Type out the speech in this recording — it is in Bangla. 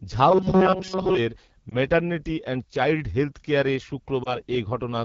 জাওঝয়াং শহরের ম্যাটারনিটি এন্ড চাইল্ড হেলথ কেয়ারে শুক্রবার এ ঘটনা